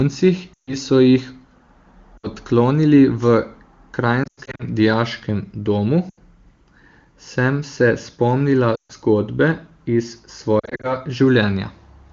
beguncih, so jih odklonili v kranjskem dijaškem domu, sem se spomnila zgodbe iz svojega življenja.